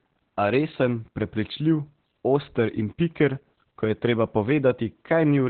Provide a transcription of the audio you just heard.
A resen, prepričljiv, oster in piker, ko je treba povedati, kaj ni v